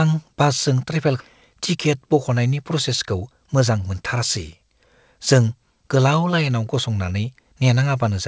आं बासजों travel ticket बख'नायनि प्र'सेसखौ मोजां मोनथारासै; जों गोलाव लाइनआव गसंनानै नेनाङाबानो